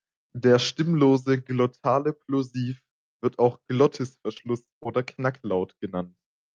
Der stimmlose glottale Plosiv wird auch Glottisverschluss oder Knacklaut genannt.